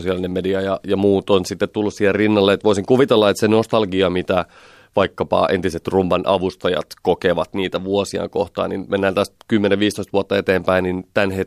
sosiaalinen media ja, ja muut on sitten tullut siihen rinnalle. Että voisin kuvitella, että se nostalgia, mitä vaikkapa entiset rumban avustajat kokevat niitä vuosiaan kohtaan, niin mennään taas 10-15 vuotta eteenpäin, niin tämän